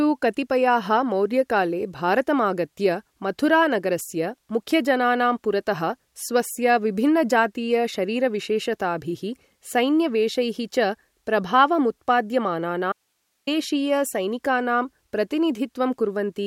कतिपयाः मौर्यकाले भारतमागत्य मथुरानगरस्य मुख्यजनानां पुरतः स्वस्य विभिन्न जातीय शारीरविशेषताभिः, सैन्यवेषैः च प्रभावमुत्पाद्यमानानां विदेशीयसैनिकानाम् प्रतिनिधित्वं कुर्वन्ति